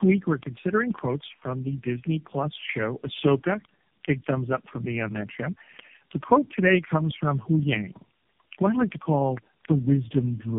week we're considering quotes from the Disney Plus show Ahsoka. Big thumbs up for me on that show. The quote today comes from Huyang, who I like to call the wisdom